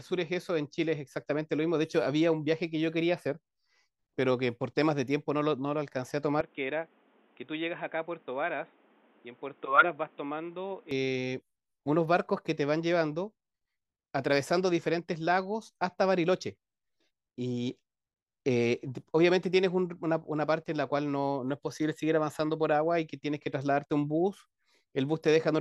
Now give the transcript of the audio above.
sur es eso. En Chile es exactamente lo mismo. De hecho, había un viaje que yo quería hacer. pero que por temas de tiempo no lo, no lo alcancé a tomar, que era que tú llegas acá a Puerto Varas y en Puerto Varas vas tomando eh, unos barcos que te van llevando, atravesando diferentes lagos hasta Bariloche. Y eh, d- obviamente tienes un- una, una parte en la cual no, no es posible seguir avanzando por agua y que tienes que trasladarte a un bus. El bus te deja en